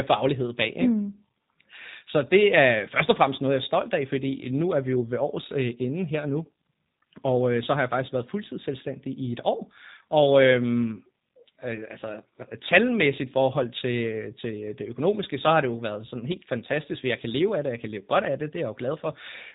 øh, faglighed bag. Ikke? Mm. Så det er først og fremmest noget, jeg er stolt af, fordi nu er vi jo ved års øh, ende her nu. Og øh, så har jeg faktisk været fuldtidsselvstændig i et år. Og øh, øh altså talmæssigt forhold til, til det økonomiske, så har det jo været sådan helt fantastisk, for jeg kan leve af det, jeg kan leve godt af det, det er jeg jo glad for.